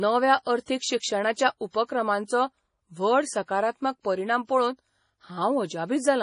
नव्या अर्थीक शिक्षणाच्या उपक्रमांचो व्हड सकारात्मक परिणाम पळोवन हांव अजापीत जालां.